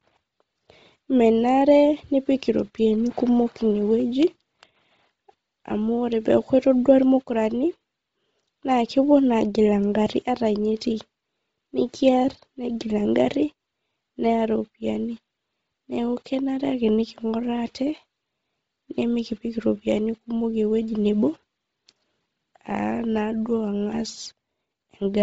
menare nipik iropiyiani kumok inewueji amu ore peaku etaduo irmukurani na kepuo na agil eng'ari nikiar neya ropiyani neaku kenare ake niking'uraa ate nimikip ropiyani ewoi nebo a a naduo ang'as eng'ari.